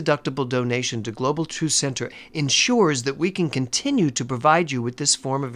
deductible donation to Global Truth Center ensures that we can continue to provide you with this form of